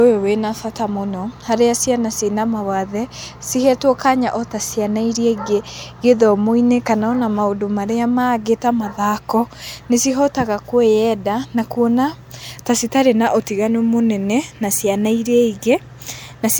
ũyũ wĩna bata mũno, harĩa ciana cina mawathe, cihetwo kanya o ta ciana irĩa ingĩ gĩthomo-inĩ kana ona maũndũ marĩa mangĩ ta mathako, nĩ cihotaga kwĩyenda, na kuona ta citarĩ na ũtiganu mũnene na ciana irĩa ingĩ, na